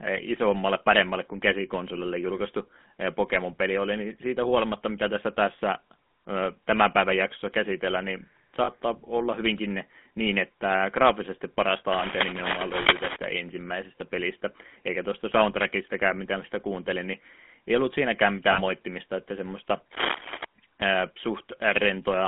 isommalle, paremmalle kuin käsikonsolille julkaistu äh, Pokemon-peli oli, niin siitä huolimatta, mitä tässä tässä tämän päivän jaksossa käsitellä, niin saattaa olla hyvinkin ne, niin, että graafisesti parasta antia nimenomaan löytyy tästä ensimmäisestä pelistä, eikä tuosta soundtrackistakään, mitä mistä kuuntelin, niin ei ollut siinäkään mitään moittimista, että semmoista ää, suht rentoja,